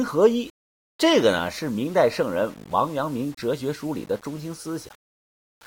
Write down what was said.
合一，这个呢是明代圣人王阳明哲学书里的中心思想。